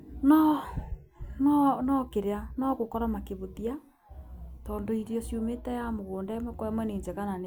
No gũkorwo makĩhũthia tondũ irio ciumĩte ya mũgũnda ĩmwe kwa ĩmwe ni njega na ni